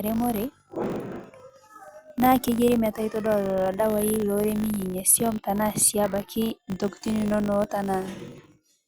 remore, naakeyiri metaa kore lolo dawai loremi nenia swum tanaa si abaki ntokitin inono ata,